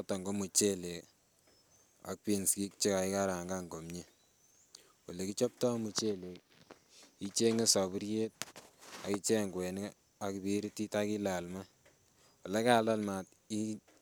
choton ko muchelek ak peansik chekakikarangan komie. Olekichoptoo muchelek ih icheng'e soburiet ak icheng kwenik ak kibiritit ak ilal maat. Olekalal maat